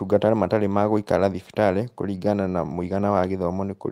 motungata matarĩ ma gũikara thibitarĩ kũringana na mũigana wa gĩthomo nĩ kũrĩ